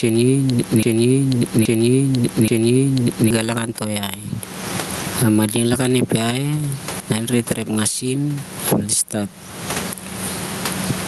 gali lakan toh iahi e manding lakan ep iahi el